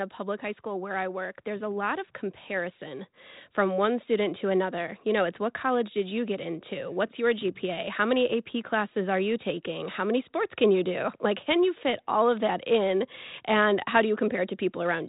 the public high school where I work. There's a lot of comparison from one student to another. You know, it's what college did you get into? What's your GPA? How many AP classes are you taking? How many sports can you do? Like, can you fit all of that in? And and how do you compare it to people around